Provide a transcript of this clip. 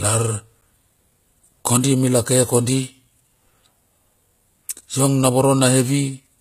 Lar kondi mila ke kondi iong na vorona evi.